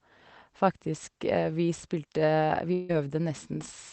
Faktisk vi spilte vi øvde nesten s...